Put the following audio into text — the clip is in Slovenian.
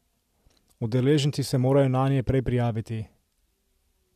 Udeleženci se morajo nanje prej prijaviti.